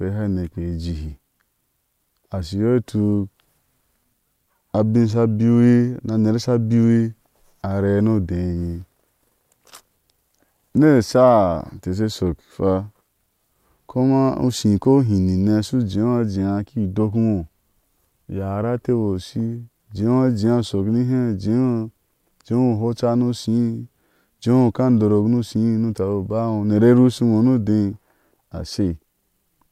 kpea a neke ijii ahɔ iyɔ ituk abin sha abi wi, ni a ner sha abiwi aree ni ode hane ni e sha keshe shok fa koma ushii ushi u hin mine u shiu je ŋo a jeea ki doke iŋo u yaraa a teu o ushii ujeea a jeea ushɔk nihé jéu u hoca ni ushii u jeeu ka andorok ni ushii nio u tari ubaa iŋo uner e rushi ino ni udei a shei.